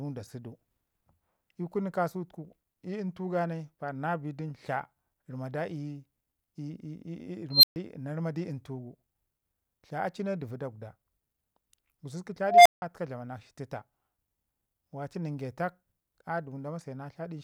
dəmu da si du. Ii kunu ka sutuku ii ntu ganai nabi dun tla rama da "ii ii ii" nar ma du ntu gu Tla ci ci ne dəvo dagwda, gusku tladin a təka dlamnakshi təta waci nən gətak a dəmu da masai na tladin